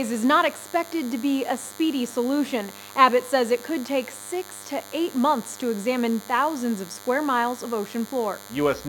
is not expected to be a speedy solution. Abbott says it could take six to eight months to examine thousands of square miles of ocean floor. U.S.